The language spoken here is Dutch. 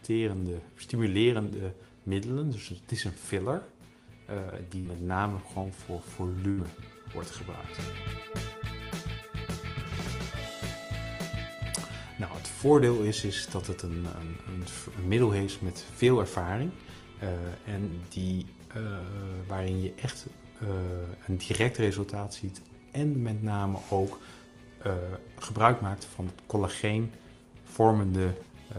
biostimulerende middelen. Dus het is een filler eh, die met name gewoon voor volume wordt gebruikt. Nou, het voordeel is, is dat het een, een, een middel heeft met veel ervaring. Eh, en die, eh, waarin je echt eh, een direct resultaat ziet en met name ook gebruik maakt van het collageen vormende